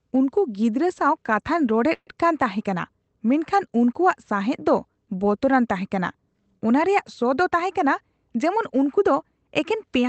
ᱩᱝᱠᱩ ᱜᱤᱫᱨᱟᱹ ᱥᱟᱣ ᱠᱟᱛᱷᱟᱧ ᱨᱚᱲᱮᱫ ᱠᱟᱱ ᱛᱟᱦᱮᱠᱟᱱᱟ ᱢᱮᱱᱠᱷᱟᱱ ᱩᱝᱠᱩᱣᱟᱜ ᱥᱟᱸᱦᱮᱫ ᱫᱚ ᱵᱚᱛᱚᱨᱟᱱ ᱛᱟᱦᱮᱠᱟᱱᱟ ᱾ ᱚᱱᱟ ᱨᱮᱭᱟᱜ ᱥᱚ ᱫᱚ ᱛᱟᱦᱮᱠᱟᱱᱟ ᱡᱮᱢᱚᱱ ᱩᱝᱠᱩ ᱫᱚ ᱮᱠᱮᱱ ᱯᱮᱸᱭᱟᱡ